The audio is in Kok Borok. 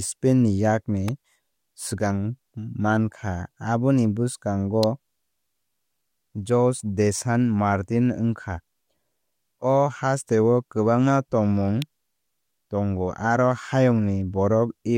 Spain ni yakni swkang mankha aboni bwskango jose de san martin wngkha. O hasteo kwbangma tongmung tongo aro hayungni borok